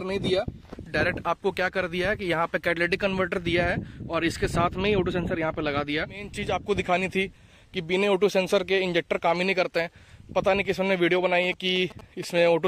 नहीं दिया डायरेक्ट आपको क्या कर दिया है कि यहाँ पे कैटलेटिक कन्वर्टर दिया है और इसके साथ में ही ऑटो सेंसर यहाँ पे लगा दिया मेन चीज आपको दिखानी थी कि बिना ऑटो सेंसर के इंजेक्टर काम ही नहीं करते हैं पता नहीं किसने वीडियो बनाई है कि इसमें ऑटो